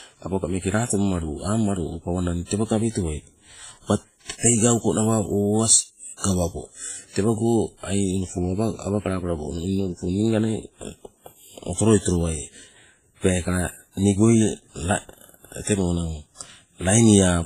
awaga meeke latong malu, ammalu o pawa nawii tewa gawei towai, but ei gaukonawa o owas gawago tewago ai inulupo awa kalapalago inulupo ning ga nai otoloi tolowai, peekala nigoi la- temo enang lainiawai